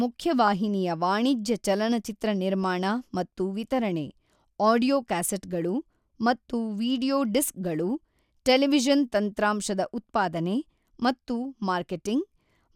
ಮುಖ್ಯವಾಹಿನಿಯ ವಾಣಿಜ್ಯ ಚಲನಚಿತ್ರ ನಿರ್ಮಾಣ ಮತ್ತು ವಿತರಣೆ, ಆಡಿಯೋ ಕ್ಯಾಸೆಟ್ಗಳು ಮತ್ತು ವೀಡಿಯೊ ಡಿಸ್ಕ್ಗಳು, ಟೆಲಿವಿಷನ್ ತಂತ್ರಾಂಶದ ಉತ್ಪಾದನೆ ಮತ್ತು ಮಾರ್ಕೆಟಿಂಗ್,